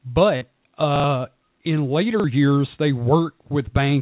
but uh, in later years, they work with